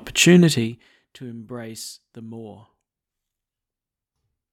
opportunity to embrace the more.